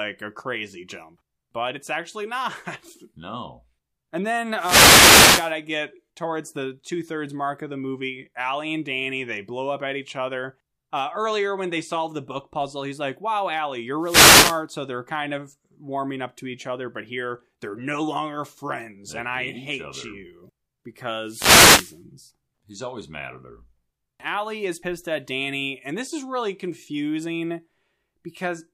like a crazy jump, but it's actually not. No. And then, uh, of course, we got to get towards the two thirds mark of the movie. Allie and Danny, they blow up at each other. Uh, earlier, when they solve the book puzzle, he's like, Wow, Allie, you're really smart. So they're kind of warming up to each other, but here they're no longer friends, they and I hate you because reasons. He's always mad at her. Allie is pissed at Danny, and this is really confusing because